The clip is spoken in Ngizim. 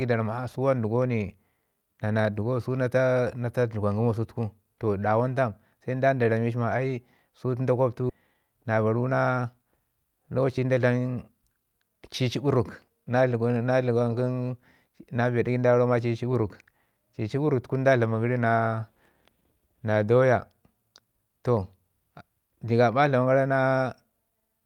da ramma na na ɗugo su na taa na taa zada dləgwan kəmo kasau toh dawun tam sai da rami ci ma ai su da gwabtu na baru na lokaci da dlam cici ɓuruk na dləgwan kə bee ɗagai ɗa daurau ma cici buruk, cici buruk tuku da dlama yəri na doya toh jigab a dlama gara